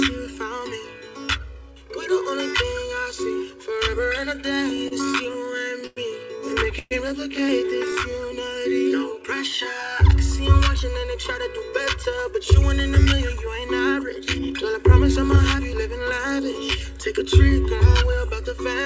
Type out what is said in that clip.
you found me, we're the only thing I see. Forever and a day, it's you and me. And they can't replicate this unity. No pressure. I can see you watching and they try to do better. But you one in a million, you ain't average. Girl, I promise I'ma have you living lavish. Take a trip, girl, we're about to